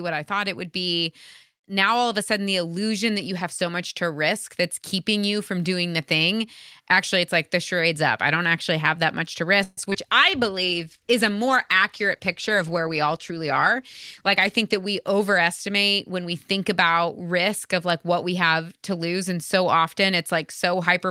what I thought it would be. Now, all of a sudden, the illusion that you have so much to risk that's keeping you from doing the thing actually it's like the charade's up. I don't actually have that much to risk, which I believe is a more accurate picture of where we all truly are. Like I think that we overestimate when we think about risk of like what we have to lose and so often it's like so